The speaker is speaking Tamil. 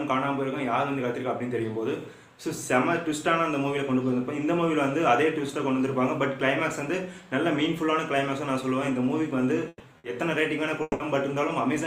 காணாமல் போயிருக்காங்க யார் வந்து கத்திருக்கா அப்படின்னு தெரியும் போது ஸோ செம ட்விஸ்ட்டான அந்த மூவியில் கொண்டு வந்திருப்பாங்க இந்த மூவியில் வந்து அதே ட்விஸ்ட்டை கொண்டு வந்திருப்பாங்க பட் கிளைமேக்ஸ் வந்து நல்ல மீன்ஃபுல்லான கிளைமேக்ஸும் நான் சொல்லுவேன் இந்த மூவிக்கு வந்து எத்தனை ரேட்டிங் வேணால் கொடுக்கலாம் பட் இருந்தாலும் அமேசான்